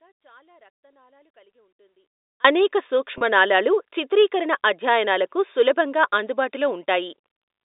అనేక సూక్ష్మ నాళాలు చిత్రీకరణ అధ్యయనాలకు సులభంగా అందుబాటులో ఉంటాయి.